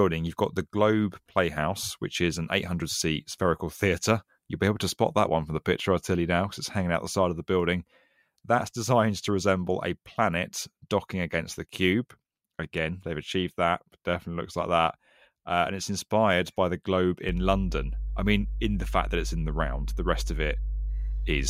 building, you've got the Globe Playhouse, which is an 800 seat spherical theatre. You'll be able to spot that one from the picture I tell you now because it's hanging out the side of the building. That's designed to resemble a planet docking against the cube. Again, they've achieved that. Definitely looks like that. Uh, and it's inspired by the Globe in London I mean, in the fact that it's in the round, the rest of it is